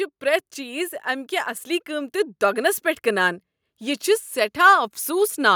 پرٛیتھ چیز امہ کہِ اصلی قۭمتہٕ دۄگنس پٮ۪ٹھ کٕنان۔ یہ چھُ سیٹھاہ افسوٗسناک۔